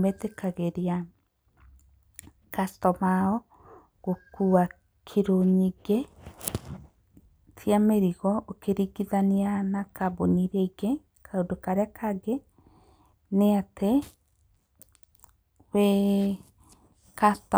metĩkagĩria customer ao gũkua kiro nyingĩ cia mĩrigo ũkĩringithania na kambuni irĩa ingĩ. Kaũndũ karĩa kangĩ nĩ atĩ wĩ customer